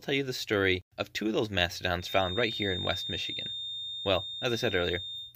tell you the story of two of those mastodons found right here in West Michigan. Well, as I said earlier,